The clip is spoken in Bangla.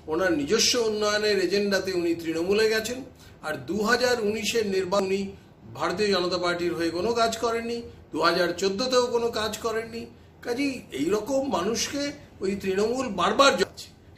ওনার নিজস্ব উন্নয়নের এজেন্ডাতে উনি তৃণমূলে গেছেন আর দু হাজার উনিশের নির্বাচনে উনি ভারতীয় জনতা পার্টির হয়ে কোনো কাজ করেননি দু হাজার চোদ্দোতেও কোনো কাজ করেননি কাজেই এইরকম মানুষকে ওই তৃণমূল বারবার করাচ্ছে